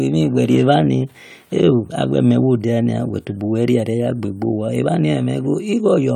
mhi wel khian wel gha sel bhani wel kede efili gho kual eghini wel gha ria ria igho o yor